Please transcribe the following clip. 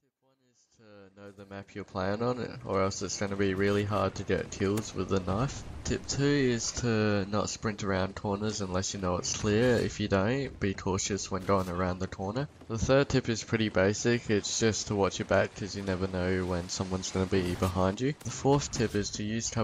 Tip 1 is to know the map you're playing on or else it's going to be really hard to get kills with the knife. Tip 2 is to not sprint around corners unless you know it's clear. If you don't, be cautious when going around the corner. The third tip is pretty basic, it's just to watch your back because you never know when someone's going to be behind you. The fourth tip is to use